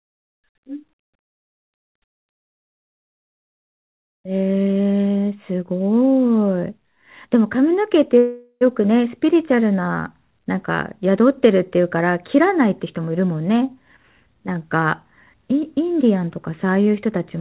ええすごい。でも髪の毛ってよくね、スピリチュアルな、なんか宿ってるっていうから、切らないって人もいるもんね。なんか、イ、インディアンとかさ、ああいう人たち